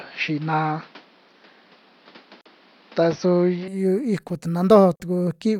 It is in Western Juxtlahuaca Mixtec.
xi'í na'a, ta su iyu- iku nuna ntojo tuku